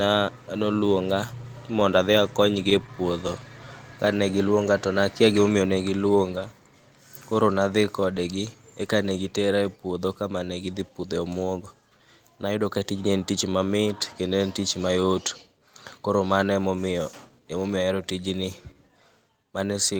na noluonga ni mondoadhi akonygi e puodho. Ka ne giluonga to nakia gimomiyo ne giluonga, koro nadhi kodgi eka ne gi tera e puodho kama ne gidhi pudhe omwogo. Nayudo ka tijni en tich mamit, kendo en tich mayot. Koro mano emomiyo, emomiyo ahero tijni. Mano e